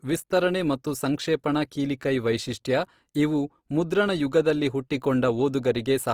ವಿಸ್ತರಣೆ ಮತ್ತು ಸಂಕ್ಷೇಪಣ ಕೀಲಿಕೈ ವೈಶಿಷ್ಟ್ಯಇವು ಮುದ್ರಣ ಯುಗದಲ್ಲಿ ಹುಟ್ಟಿಕೊಂಡ ಓದುಗರಿಗೆ